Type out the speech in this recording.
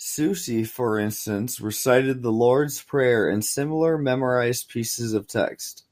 Siouxsie, for instance, recited The Lord's Prayer and similar memorised pieces of text.